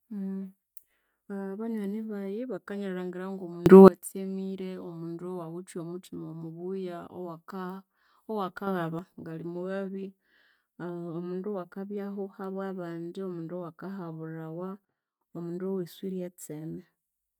banywani bayi bakanyilhangira ngomundu watsemire, omundu owawithe omuthima mubuya owaka owakaghaba, ngali mughabi omundu owakabyahu habwabandi, omundu wakahabulhawa, omundu owaswirye etseme